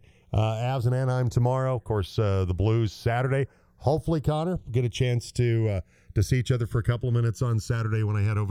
Uh, Avs and Anaheim tomorrow. Of course, uh, the Blues Saturday. Hopefully, Connor will get a chance to uh, to see each other for a couple of minutes on Saturday when I head over